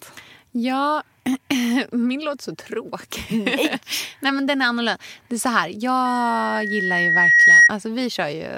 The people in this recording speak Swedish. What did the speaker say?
Ja, min låter så tråkig. Nej. Nej men den är annorlunda. Det är så här, jag gillar ju verkligen, alltså vi kör ju